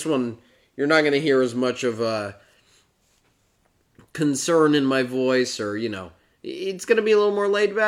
one, you're not going to hear as much of a uh, concern in my voice or, you know, it's going to be a little more laid back